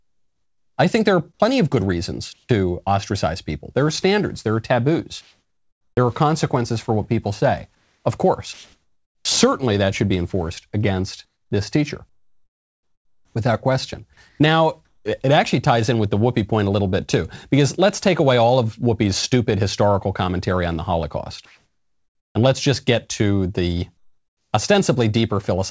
I think there are plenty of good reasons to ostracize people. There are standards, there are taboos. There are consequences for what people say. Of course. Certainly that should be enforced against this teacher. Without question. Now, it actually ties in with the Whoopi point a little bit too, because let's take away all of Whoopi's stupid historical commentary on the Holocaust, and let's just get to the ostensibly deeper philosophical